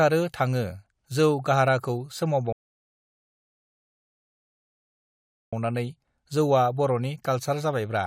थाङो जौ गाहृाखौ सोमावबावनानै जौवा बरनि कालसार जाबायब्रा